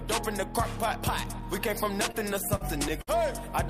dope in the crock pot pot. We came from nothing to something, nigga. Hey. I